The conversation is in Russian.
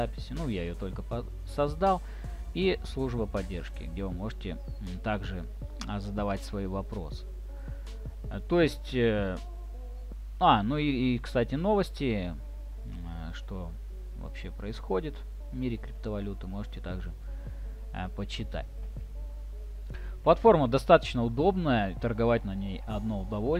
записи. Ну, я ее только создал. И служба поддержки, где вы можете также а, задавать свои вопросы. Э, то есть... Э, а, ну и, и кстати, новости, что вообще происходит в мире криптовалюты, можете также почитать. Платформа достаточно удобная, торговать на ней одно